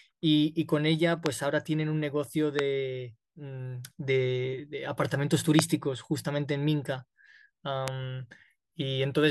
y, y con ella pues ahora tienen un negocio de, mm, de, de apartamentos turísticos justamente en Minca. Am, y entonces,